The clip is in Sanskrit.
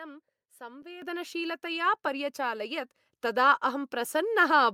संवेदनशीलतया पर्यचालयत् तदा अहं प्रसन्नः